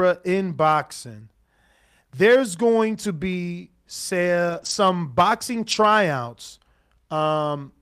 in boxing. There's going to be say, uh, some boxing tryouts, um,